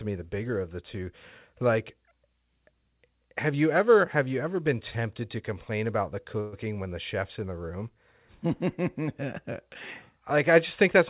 me the bigger of the two, like have you ever have you ever been tempted to complain about the cooking when the chef's in the room? like I just think that's